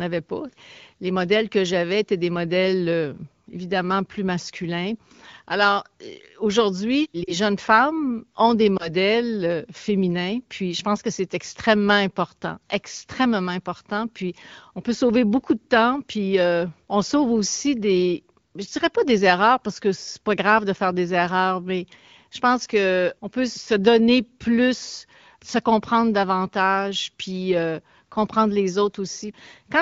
avait pas. Les modèles que j'avais étaient des modèles euh, évidemment plus masculins. Alors, euh, aujourd'hui, les jeunes femmes ont des modèles féminins, puis je pense que c'est extrêmement important, extrêmement important. Puis, on peut sauver beaucoup de temps, puis on sauve aussi des, je dirais pas des erreurs parce que c'est pas grave de faire des erreurs, mais je pense que on peut se donner plus, se comprendre davantage, puis euh, comprendre les autres aussi. Quand